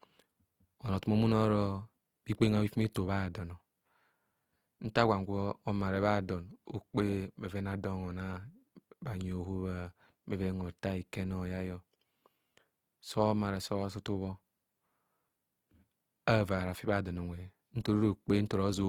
Onoothum a humono oro bhikpenga bhifumeto bha don ọ. Nta gwan gwe omare bha don okpe bheven a dọn honar, bhanyi hohobha, bheven hothar, ikene hoyai ọ. So omare, so otutu bho avaa ara fibha dọn unwe nta oro okjie nta ora ozeng